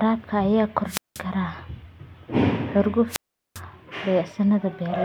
Waraabka ayaa kara xurgufta dhaxaysa beelaha.